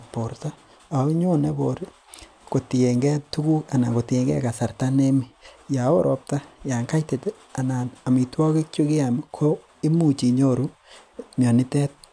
borta ako nyone kotienge tukuk anan kotienge kasarta nemii, Yoon hooh robta, yaan kaitit ih, anan amituakik chekiam ko imuch inyoru mianitet